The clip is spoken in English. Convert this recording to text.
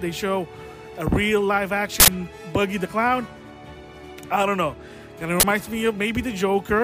They show a real live action Buggy the Clown. I don't know and it reminds me of maybe the Joker